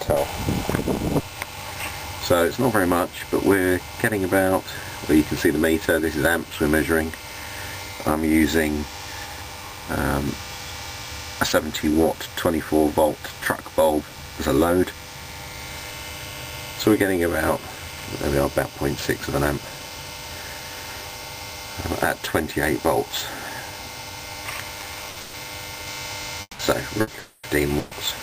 tell. So it's not very much, but we're getting about, well you can see the meter, this is amps we're measuring. I'm using um, a 70 watt 24 volt truck bulb as a load so we're getting about there we are about 0.6 of an amp um, at 28 volts so roughly 15 watts